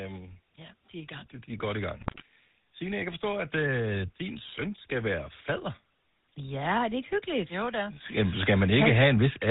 ja, de er i gang. De, de er godt i gang. Signe, jeg kan forstå, at øh, din søn skal være fader. Ja, er det ikke hyggeligt? Jo da. Skal, skal man ikke han... have en vis